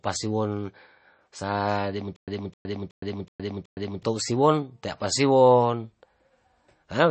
pasiwon sa dimentu siwon tea pasiwon ah